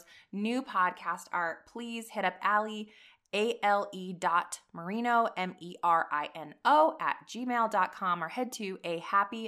new podcast art, please hit up Ali. A L E dot Merino, M E R I N O, at gmail.com or head to a happy